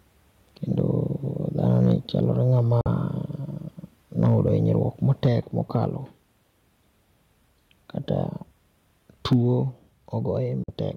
kendo dhanoni chalo ng'ama ne oyudo hinyruok matek mokalo kata tuo ogoye matek,